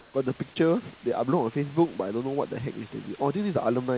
got the picture they are blow on Facebook but I don't know what the heck is they be oh this is the alumni